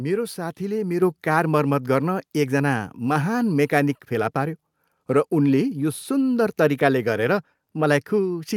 मेरो साथीले मेरो कार मरमत गर्न एकजना महान् मेकानिक फेला पाऱ्यो र उनले यो सुन्दर तरिकाले गरेर मलाई खुशी